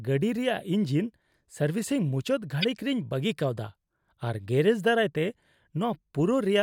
ᱜᱟᱹᱰᱤ ᱨᱮᱭᱟᱜ ᱤᱧᱡᱤᱱ ᱥᱟᱨᱵᱷᱤᱥᱤᱝ ᱢᱩᱪᱟᱹᱫ ᱜᱷᱟᱹᱲᱤᱠ ᱨᱮᱧ ᱵᱟᱹᱜᱤ ᱠᱟᱣᱫᱟ, ᱟᱨ ᱜᱮᱹᱨᱮᱡ ᱫᱟᱨᱟᱭᱛᱮ ᱱᱚᱶᱟ ᱯᱩᱨᱟᱹᱣ ᱨᱮᱭᱟᱜ